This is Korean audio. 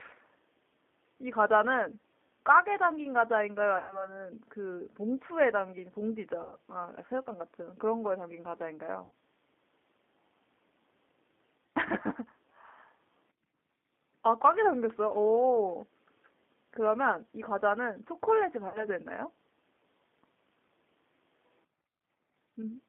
이 과자는 꽉에 담긴 과자인가요? 아니면은 그 봉투에 담긴 봉지잖아. 새우깡 같은 그런 거에 담긴 과자인가요? 아, 꽉에 담겼어요? 오. 그러면 이 과자는 초콜릿이 발려져 있나요? 음.